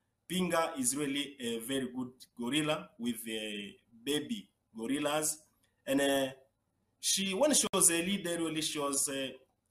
Pinga is really a very good gorilla with the uh, baby gorillas. And uh, she, when she was a leader, really she was uh,